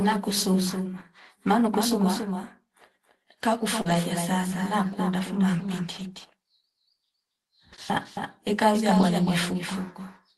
Na kundu kusuma manu kusuma kaku fulahia sana lakunda fuma ampiti ahh, ekazia bwana mifugo